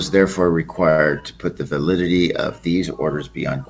was therefore required to put the validity of these orders beyond